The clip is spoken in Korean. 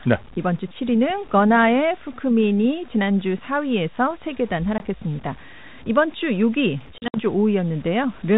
네. 이번 주 7위는 거나의 후크민이 지난주 4위에서 3계단 하락했습니다. 이번 주 6위, 지난주 5위였는데요.